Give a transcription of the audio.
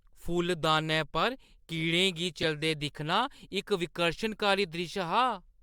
फुल्लदानै पर कीड़ें गी चलदे दिक्खना इक विकर्शनकारी द्रिश्श हा।